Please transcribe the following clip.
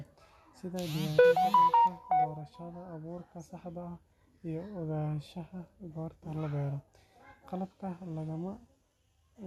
sida diyaarinta dhulka, doorashada abuurka saxda ah, iyo ogaanshaha goorta la beero. Qalabka lagama